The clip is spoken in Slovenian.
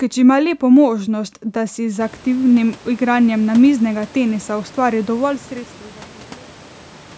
ima lepo možnost, da si z aktivnim igranjem namiznega tenisa ustvari dovolj sredstev za preživetje do konca